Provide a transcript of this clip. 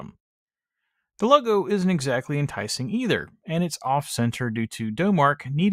The logo isn't exactly enticing either, and it's off center due to Domark needing